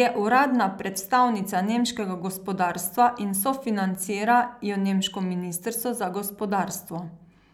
uradna predstavnica nemškega gospodarstva in sofinancira jo nemško ministrstvo za gospodarstvo.